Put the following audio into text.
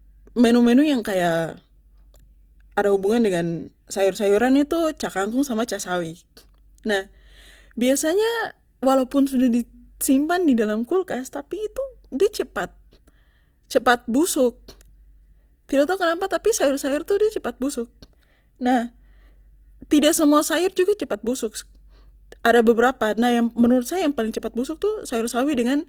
menu menu yang kaya ada hubungan dengan sayur sayuran itu cah kangkung sama cah sawi nah biasanya walaupun sudah di simpan di dalam kulkas tapi itu de cepat, cepat busuk tidak tau kenapa tapi sayur sayur tuh de cepat busuk nah tidak semua sayur juga cepat busuk ada beberapa nah yang menurut sa yang paling cepat busuk tuh sayur sawi dengan